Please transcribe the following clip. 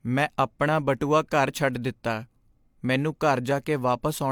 ਮੈਂ ਆਪਣਾ ਬਟੂਆ ਘਰ ਛੱਡ ਦਿੱਤਾ। ਮੈਨੂੰ ਘਰ ਜਾ ਕੇ ਵਾਪਸ